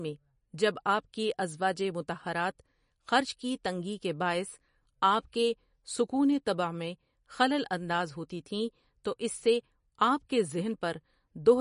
میں جب آپ کی ازواجِ مطہرات خرچ کی تنگی کے باعث آپ کے سکونِ طبع میں خلل انداز ہوتی تھیں تو اس سے آپ کے ذہن پر